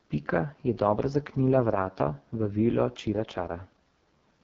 Pika je dobro zaklenila vrata v vilo Čiračara.